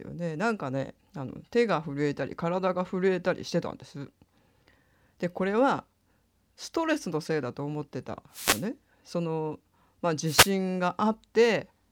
よねなんかねあの手が震えたり体が震えたりしてたんですでこれはストレスのせいだと思ってたのねそのまあ自信があって、